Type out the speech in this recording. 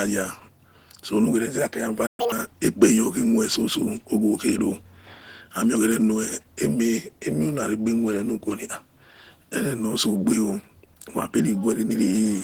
so nukhere zakanya vare emina egbe yokhemoisoso owokhero amie okere nue eme emerunaregbe mu ugure ha herena otsogbe o wabiriguere niyikania